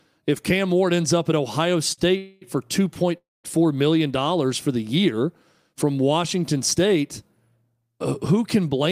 If Cam Ward ends up at Ohio State for $2.4 million for the year from Washington State, uh, who can blame